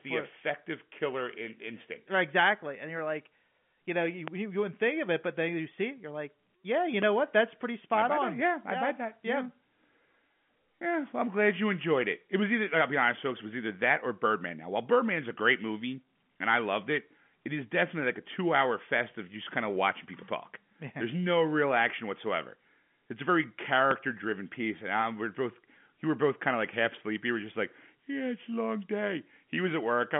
the effective killer in- instinct. Right, exactly. And you're like you know, you, you wouldn't think of it, but then you see it, you're like, yeah, you know what? That's pretty spot on. That. Yeah, yeah, I buy that. Yeah. yeah. Yeah, well, I'm glad you enjoyed it. It was either, I'll be honest, folks, it was either that or Birdman. Now, while Birdman's a great movie and I loved it, it is definitely like a two hour fest of just kind of watching people talk. There's no real action whatsoever. It's a very character driven piece. And I'm, um, we're both, you were both kind of like half sleepy. we're just like, yeah, it's a long day. He was at work. I